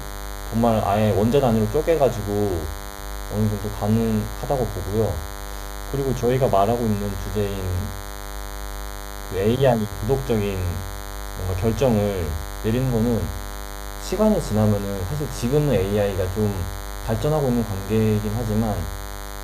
정말 아예 원자 단위로 쪼개가지고 어느 정도 가능하다고 보고요. 그리고 저희가 말하고 있는 주제인 그 AI 도덕적인 뭔가 결정을 내리는 거는 시간이 지나면은 사실 지금은 AI가 좀 발전하고 있는 관계이긴 하지만